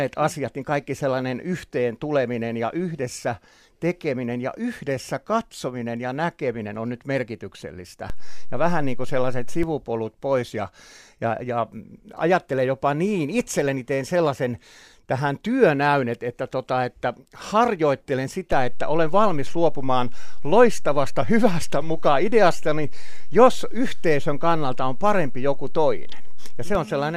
asiat, niin kaikki sellainen yhteen tuleminen ja yhdessä tekeminen ja yhdessä katsominen ja näkeminen on nyt merkityksellistä. Ja vähän niin kuin sellaiset sivupolut pois ja, ja, ja ajattelen jopa niin, itselleni teen sellaisen tähän työnäyn, että, että, tota, että harjoittelen sitä, että olen valmis luopumaan loistavasta, hyvästä mukaan ideastani, jos yhteisön kannalta on parempi joku toinen. Ja se on mm-hmm. sellainen